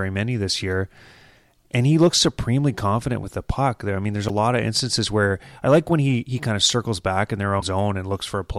very many this year. And he looks supremely confident with the puck. There, I mean, there's lot of instances where I like when he he kind of circles back in their own zone and looks for a